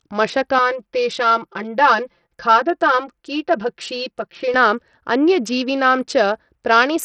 मशकान् तेषाम् अण्डान् खादतां कीटभक्षि पक्षिणाम् अन्यजीविनां च